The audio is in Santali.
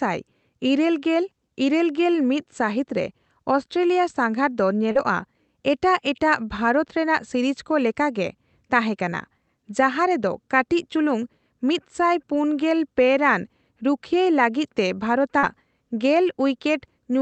ᱤᱴᱟᱹᱞᱜᱮᱞᱼᱤᱨᱟᱹᱞᱜᱮᱞ ᱢᱤᱛ ᱥᱟᱹᱦᱤᱛ ᱨᱮ ᱚᱥᱴᱨᱮᱞᱤᱭᱟ ᱥᱟᱸᱜᱷᱟᱨ ᱫᱚ ᱧᱮᱞᱚᱜᱼᱟ ᱮᱴᱟᱜ ᱮᱴᱟᱜ ᱵᱷᱟᱨᱚᱛ ᱨᱮᱱᱟᱜ ᱥᱤᱨᱤᱡ ᱠᱚ ᱞᱮᱠᱟ ᱜᱮ ᱛᱟᱦᱸᱮᱠᱟᱱᱟ, ᱡᱟᱸᱦᱟᱨᱮ ᱫᱚ ᱠᱟᱹᱴᱤᱪ ᱪᱩᱞᱩᱝ ᱢᱤᱛᱥᱟᱭ ᱯᱩᱱᱜᱮᱞ ᱯᱮ ᱨᱟᱱ ᱨᱩᱠᱷᱤᱭᱟᱹᱭ ᱞᱟᱹᱜᱤᱛ ᱛᱮ ᱵᱷᱟᱨᱚᱛᱟᱜᱺ ᱜᱮᱞ ᱩᱭᱠᱮᱴ